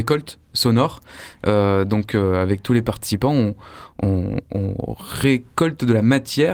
récoltes sonores. Euh, donc, euh, avec tous les participants, on, récolte de la matière